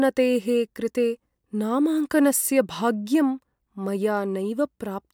पदोन्नतेः कृते नामाङ्कनस्य भाग्यं मया नैव प्राप्तम्।